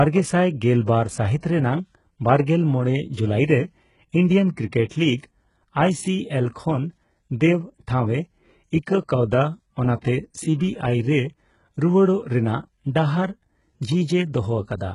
ᱵᱟᱨᱜᱮᱥᱟᱭ ᱜᱮᱞ ᱵᱟᱨ ᱥᱟᱦᱤᱛ ᱨᱮᱱᱟᱜ ᱵᱟᱨᱜᱮᱞ ᱢᱚᱲᱮ ᱡᱩᱞᱟᱭᱨᱮ ᱤᱱᱰᱤᱭᱟᱱ ᱠᱨᱤᱠᱮᱴ ᱞᱤᱜᱽ (ᱟᱭᱥᱤᱮᱞ) ᱠᱷᱚᱱ ᱫᱮᱵᱽ ᱴᱷᱟᱣᱮ ᱤᱠᱟᱹᱠᱟᱣᱫᱟ, ᱚᱱᱟᱛᱮ ᱥᱤᱵᱤᱟᱭ ᱨᱮ ᱨᱩᱣᱟᱹᱲᱚᱜ ᱨᱮᱱᱟᱜ ᱰᱟᱦᱟᱨ ᱡᱷᱤᱡᱮ ᱫᱚᱦᱚ ᱟᱠᱟᱫᱟ ᱾